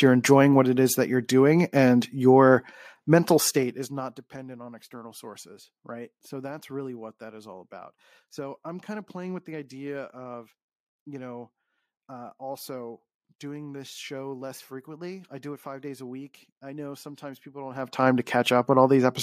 you're enjoying what it is that you're doing and your mental state is not dependent on external sources, right? So that's really what that is all about. So I'm kind of playing with the idea of you know, uh, also doing this show less frequently. I do it five days a week. I know sometimes people don't have time to catch up on all these